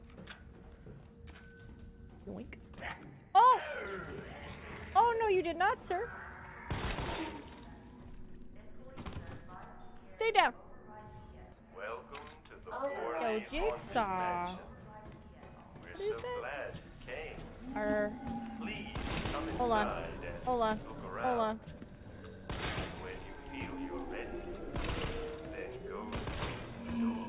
Yoink. Oh! Oh, no, you did not, sir. Stay down. Welcome to the oh. Yo, Jigsaw. What is that? Err. Hold on. Hold on. Hold on.